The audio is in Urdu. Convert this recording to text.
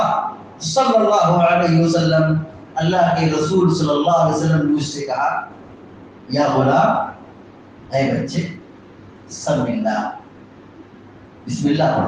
صلی اللہ علیہ وسلم اللہ کے رسول صلی اللہ علیہ وسلم نے مجھ سے کہا یا بولا اے بچے سب اللہ بسم اللہ پڑھو